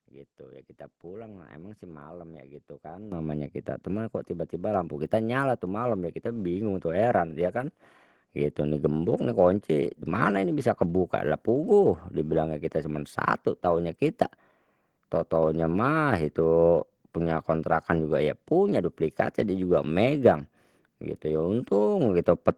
gitu ya kita pulang lah emang si malam ya gitu kan namanya kita teman kok tiba tiba lampu kita nyala tuh malam ya kita bingung tuh heran dia kan gitu gembok nih kunci mana ini bisa kebuka lha puguh dibilangnya kita cuma satu tahunya kita tahu tahunya mah itu punya kontrakan juga ya punya duplikatnya dia juga megang gitu ya untung gitu peti